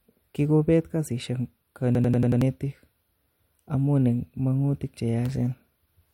Kigopeet kasishek konetik amun en mongutik cheyachen